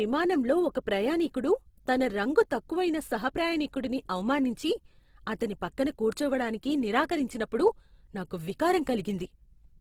విమానంలో ఒక ప్రయాణీకుడు తన రంగు తక్కువైన సహ ప్రయాణీకుడిని అవమానించి, అతని పక్కన కూర్చోవడానికి నిరాకరించిన్నప్పుడు నాకు వికారం కలిగింది.